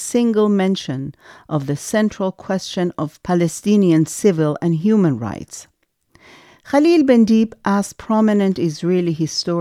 single mention of the central question of Palestinian civil and human rights. Khalil Bendib asked prominent Israeli historian